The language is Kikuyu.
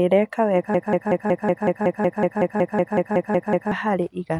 ĩreka wega harĩ igana)